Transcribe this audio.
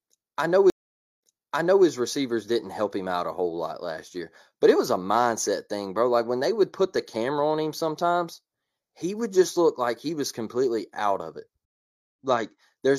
I know his receivers didn't help him out a whole lot last year, but it was a mindset thing, bro. Like when they would put the camera on him sometimes, he would just look like he was completely out of it. Like there's